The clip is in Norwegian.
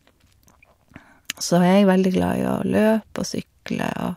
Og så er jeg veldig glad i å løpe og sykle, og...